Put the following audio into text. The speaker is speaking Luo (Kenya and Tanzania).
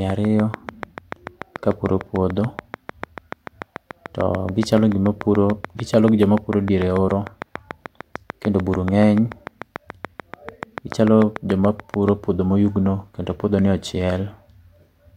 ariyo kapuro puodho, togichalo jomapuro diere ooro kendo buru ngeny, gichalo jomapuro puodho moyugno kendo puodho ni ochiel,